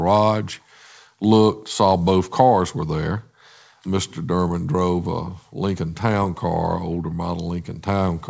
garage, looked, saw both cars were there. Mr. Dermond drove a Lincoln Town car, older model Lincoln Town